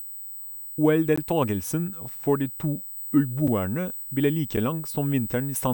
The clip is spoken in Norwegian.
OL-deltagelsen for de to øyboerne ble like lang som vinteren i San